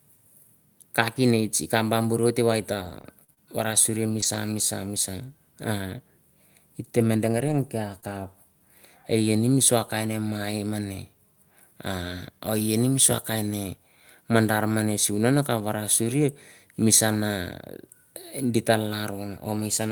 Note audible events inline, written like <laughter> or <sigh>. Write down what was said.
Kakineits a kap ba bur oit vai ta varasuri mi sa misa misa misa, a it te me dengeria nge kea a kap e i nimin sua kain mai mane. <hesitation> O eia ni mi sua kain mandar mene, sivunan a kap varasuria misana di ta lalron o misana